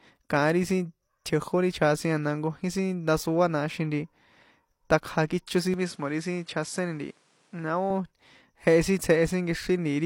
kaín ri sin tjejó ri chjasin a na nkojin sin ndasoa na kjaxin nti takja kícho sin mismo ri sin chjaseni ntihi na ó jehe sin tsjehe sin nkexrín nti ri